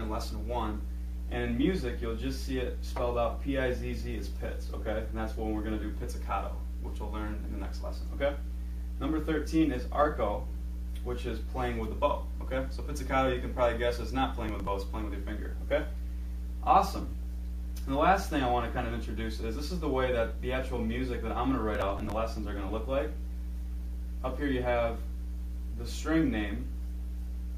in lesson one. And in music, you'll just see it spelled out P-I-Z-Z is pizz, okay? And that's when we're going to do pizzicato, which we'll learn in the next lesson, okay? Number 13 is arco, which is playing with the bow, okay? So pizzicato, you can probably guess, is not playing with the bow, it's playing with your finger, okay? Awesome. And the last thing I want to kind of introduce is this is the way that the actual music that I'm going to write out and the lessons are going to look like. Up here you have the string name,